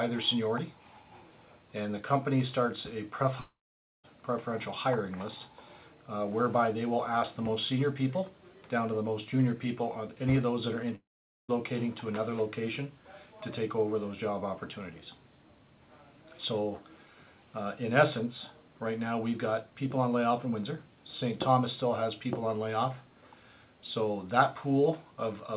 their seniority and the company starts a pref preferential hiring list, uh, whereby they will ask the most senior people down to the most junior people on any of those that are interested relocating to another location to take over those job opportunities. So uh, in essence, right now we've got people on layoff in Windsor, St. Thomas still has people on layoff. So that pool of, of